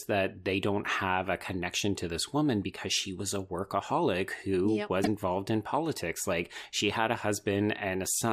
that they don't have a connection to this woman because she was a workaholic who yep. was involved in politics. Like she had a husband and a